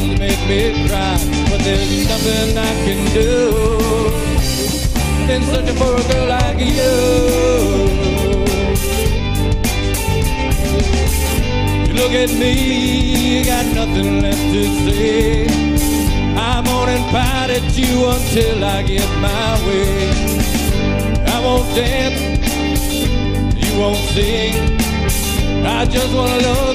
make me cry. But there's nothing I can do in searching for a girl like you. You look at me, you got nothing left to say. I'm gonna pout at you until I get my way. I won't dance, you won't sing. I just wanna love